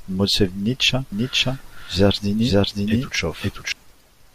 Moszczenica, Szerzyny et Tuchów.